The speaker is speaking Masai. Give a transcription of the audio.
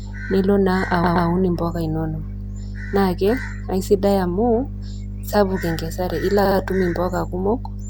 nilo naa aun impoka inono. Naake aisidai amu sapuk enkesare, ilo atum impoka kumok